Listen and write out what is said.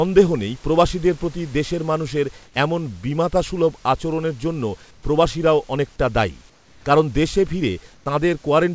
সন্দেহ নেই, প্রবাসীদের প্রতি দেশের মানুষের এমন বিমাতাসুলভ আচরণের জন্য প্রবাসীরাও অনেকটা দায়ী৷ কারণ দেশে ফিরে তাঁদের কোয়ারান্টিনে